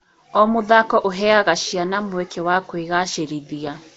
O mũthako ũheaga ciana mwke wa kwĩgacĩrithia.